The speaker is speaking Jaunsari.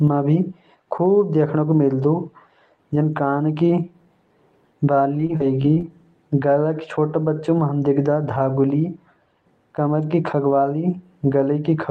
म भी खूब देखनु मिलदा।